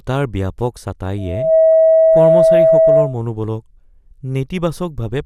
matter ব্যাপক ছাটাইয়ে কৰ্মচাৰীসকলৰ মনোবলক নেতিবাচকভাৱে